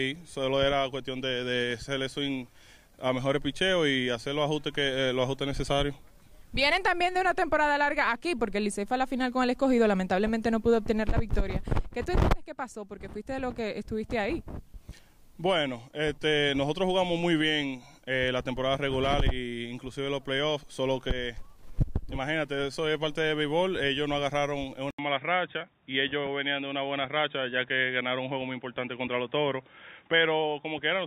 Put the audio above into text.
solo era cuestión de, de hacerle swing a mejores picheos y hacer los ajustes, que, eh, los ajustes necesarios. Vienen también de una temporada larga aquí, porque el Licefa a la final con el escogido, lamentablemente no pudo obtener la victoria. ¿Qué tú entiendes que pasó? Porque fuiste lo que estuviste ahí. Bueno, este, nosotros jugamos muy bien eh, la temporada regular e inclusive los playoffs, solo que imagínate, eso es parte de béisbol, ellos no agarraron en una mala racha y ellos venían de una buena racha ya que ganaron un juego muy importante contra los Toros, pero como quiera no